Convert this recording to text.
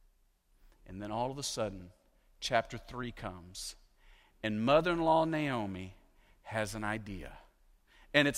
And then all of a sudden, chapter 3 comes, and mother in law Naomi has an idea. And it's